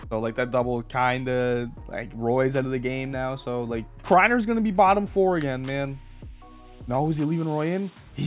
So, like, that double kinda, like, Roy's out of the game now. So, like, Kriner's gonna be bottom four again, man. No, is he leaving Roy in?